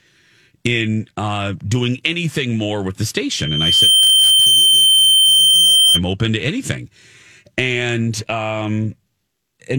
in uh, doing anything more with the station. And I said, absolutely, I, am I'm, I'm open to anything. And um, and